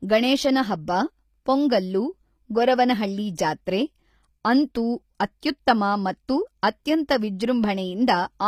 ಗಣೇಶನ ಹಬ್ಬ, ಪೊಂಗಲ್ಲು, ಗೊರವನಹಳ್ಳಿ ಜಾತ್ರೆ, ಅಂತೂ ಅತ್ಯುತ್ತಮ ಮತ್ತು ಅತ್ಯಂತ ವಿಜೃಂಭಣೆಯಿಂದ